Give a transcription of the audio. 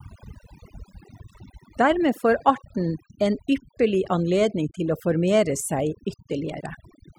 Dermed får arten en ypperlig anledning til å formere seg ytterligere.